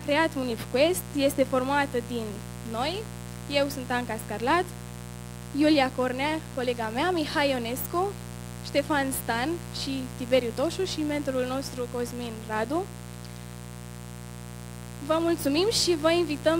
creat UnifQuest este formată din noi, eu sunt Anca Scarlat, Iulia Cornea, colega mea, Mihai Ionescu, Ștefan Stan și Tiberiu Toșu și mentorul nostru Cosmin Radu. Vă mulțumim și vă invităm